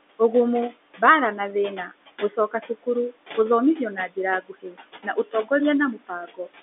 Ũgumu, mbaara na thĩna, gũcoka cukuru , gũthomithio na njĩra nguhĩ , na ũtongoria na mũbango